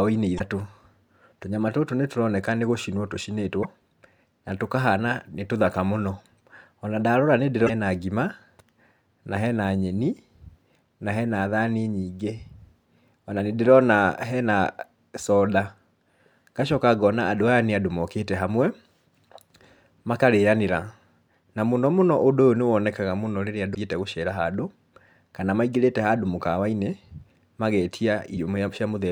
mbaũ-inĩ ithatũ. Tũnyama tũtũ nĩ tũroneka nĩ gũcinwo tũcinĩtwo, na tũkahana nĩ tũthaka mũno. Ona ndarora nĩ ndĩrona hena ngima, na hena nyeni, na hena thani nyingĩ, ona nĩ ndĩrona hena soda, ngacoka ngona andũ aya nĩ andũ mokĩte hamwe, makarĩanĩra, na mũno mũno ũndũ nĩ wonekaga mũno rĩrĩa andũ mathiĩte gũcera handũ, kana maingĩrĩte handũ mũkawa-inĩ, magetia irio cia mũthemba